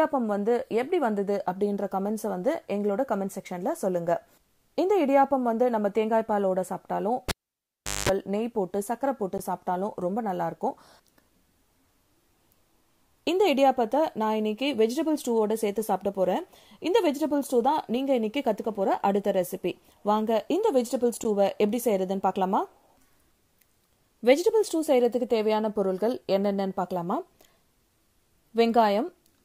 இடியாப்பம் வந்து எப்படி வந்தது அப்படின்ற கமெண்ட்ஸை வந்து எங்களோட கமெண்ட் செக்ஷனில் சொல்லுங்கள் இந்த இடியாப்பம் வந்து நம்ம தேங்காய் பாலோட சாப்பிட்டாலும் துருவல் நெய் போட்டு சர்க்கரை போட்டு சாப்பிட்டாலும் ரொம்ப நல்லாயிருக்கும் இடியாப்பத்தை நான் இன்னைக்கு வெஜிடபிள் ஸ்டூவோட சேர்த்து சாப்பிட போகிறேன் இந்த வெஜிடபிள் ஸ்டூ தான் நீங்கள் இன்னைக்கு கத்துக்க போகிற அடுத்த ரெசிபி வாங்க இந்த வெஜிடபிள் ஸ்டூவை எப்படி செய்கிறதுன்னு பார்க்கலாமா வெஜிடபிள் ஸ்டூ செய்கிறதுக்கு தேவையான பொருள்கள் என்னென்னு பார்க்கலாமா வெங்காயம்